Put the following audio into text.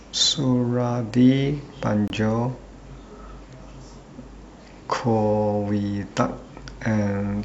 Suradi Parjo Khoo Oon Teik and